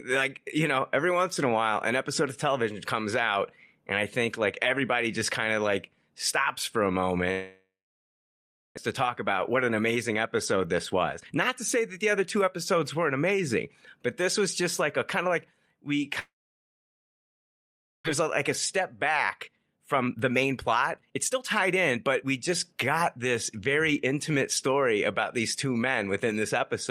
like, you know, every once in a while, an episode of television comes out and I think like everybody just kind of like stops for a moment to talk about what an amazing episode this was. Not to say that the other two episodes weren't amazing, but this was just like a kind of like, we kind was like a step back from the main plot it's still tied in, but we just got this very intimate story about these two men within this episode.